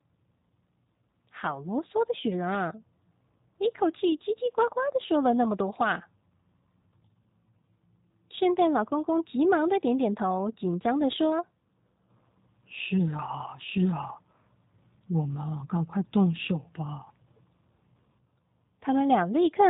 好啰嗦的雪人啊，一口气叽叽呱呱的说了那么多话。圣诞老公公急忙的点点头，紧张的说：“是啊，是啊，我们啊，赶快动手吧。”他们俩立刻